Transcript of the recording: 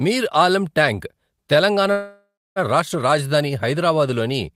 మీర్ Alam tank, Telangana రాష్ట్ర రాజధాని హైదరాబాదులోని